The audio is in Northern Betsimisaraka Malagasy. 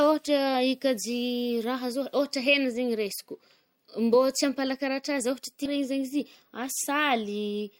ôhatra ikajy raha zao, ôhatra hena zaigny raisiko. Mbô tsy hampalaky aratra azy ôhatra ty regny zaigny zi, asaly i,